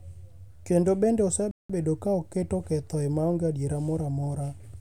kendo bende osebedo ka oketo kethoi maonge adier moro amora.